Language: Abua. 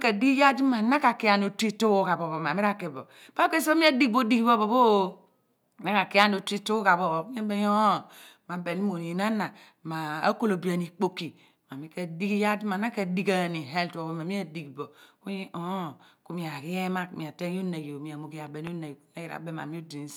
ka dighi yar di ma na a kiaani otu iitugha phon pho ma mi ra ki bo pa ku esi pho mi adigh bo odighi pho phon pho na ka kiaani otu iitugha pho phon pho mi ebem yo ouh ma beni ma oniin ana ma kolobian ikpoki ni ka dighi yar di ma na dighaani healyh pho phopho ma mi adigh bo ka yi-oouh ku mi aghi ema ku mi ateeny oniinayoor mi emogh oniin ayoor oniin ayoor aben mo ma mio dini